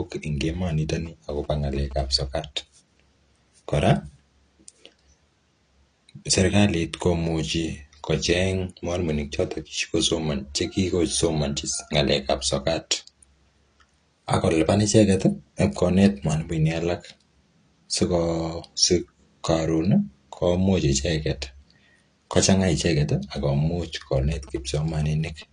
ing emot nitoni akobo ng'alek ap sokat. Kora, serikalit komuchi kocheng mwalimuinik chotok che kikosoman che kikosomanchi ng'alek ap sokat. Akolipan icheet, ipkonet mwalimuinik alak. Siko si karon, komuch icheket kochanga icheket, akomuch konet kipsomaninik